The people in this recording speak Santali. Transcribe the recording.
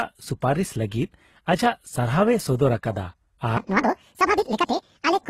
ᱥᱩᱯᱟᱨᱤᱥ ᱞᱟᱹᱜᱤᱫ ᱟᱡᱟᱜ ᱥᱟᱨᱦᱟᱣᱮ ᱥᱚᱫᱚᱨ ᱟᱠᱟᱫᱟ ᱟᱨ ᱱᱚᱶᱟ ᱫᱚ ᱥᱟᱵᱷᱟᱵᱤᱠ ᱞᱮᱠᱟᱛᱮ ᱟᱞᱮᱭ